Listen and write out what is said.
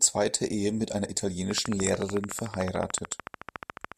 zweiter Ehe mit einer italienischen Lehrerin verheiratet.